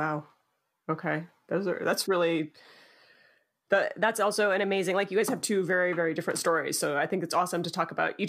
wow! Okay, those are that's really that that's also an amazing like you guys have two very very different stories. So I think it's awesome to talk about each